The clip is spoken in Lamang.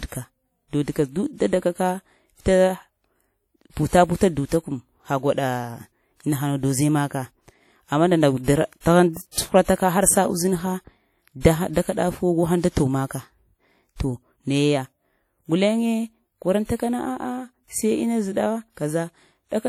dodka dodka day dadaka, vita puta-puta duda kəm ha gwaɗa inahanu doze maka amma nana dra tsuhurataka har sa uzunha daha-daka ɗafwo, gu həŋ da təw maka to naye ya guleŋe kwaraŋta kana a'a sai inna zəɗa kaza,